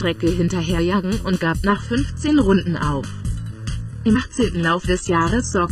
Strecke hinterherjagen und gab nach 15 Runden auf. Im 18. Lauf des Jahres sorgte